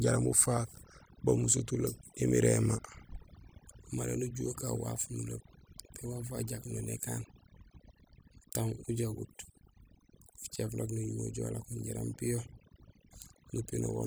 jaraam ufaak bamusut uloom émiréma; mara nujuhé ukaan waaf nuloob té waaf wajak non nékaan tang ujagut; fucé funak nujool ulako jaraam piyo, nupinoor waan